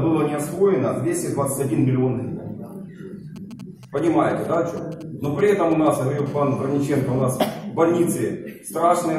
было не освоено 221 миллион гривен. Понимаете, да, что? Но при этом у нас, я говорю, пан Верниченко, у нас больницы страшные,